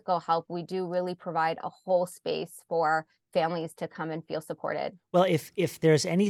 help, we do really provide a whole space for families to come and feel supported. Well, if if there's anything